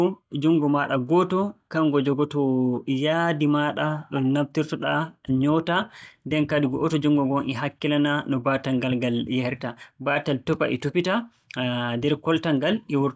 - junngo maaɗa gooto kanngo jogotoo yaadi maaɗa ɗum naftorto-ɗaa nyootaa. Nden kadi gooto junngo ngon e hakkilana no baatal ngal, ngal yahirta. Baatal tufa e tufita nder koltal ngal e